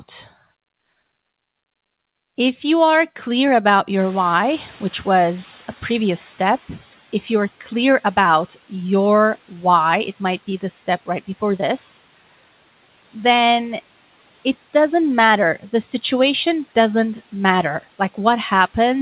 out if you are clear about your why which was a previous step if you're clear about your why, it might be the step right before this, then it doesn't matter. The situation doesn't matter. Like what happens,